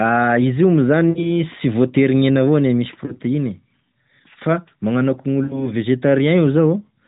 Izy io moa zany sy voatery hoe gn'hena avao gne misy proteiny e fa magnano ako gn'olo vegetarien io zao o